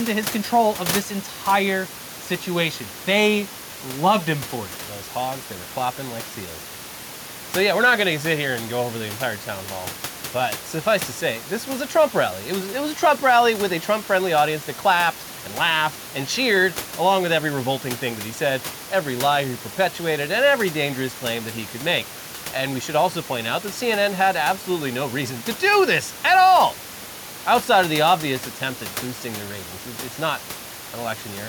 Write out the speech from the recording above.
into his control of this entire situation. They loved him for it. Those hogs, they were clopping like seals. So, yeah, we're not going to sit here and go over the entire town hall. But suffice to say, this was a Trump rally. It was it was a Trump rally with a Trump-friendly audience that clapped and laughed and cheered along with every revolting thing that he said, every lie he perpetuated, and every dangerous claim that he could make. And we should also point out that CNN had absolutely no reason to do this at all, outside of the obvious attempt at boosting their ratings. It's, it's not an election year.